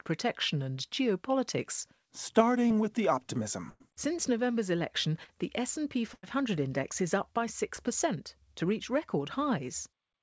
protection and geopolitics. Starting with the optimism. Since November's election, the S&P 500 index is up by 6% to reach record highs.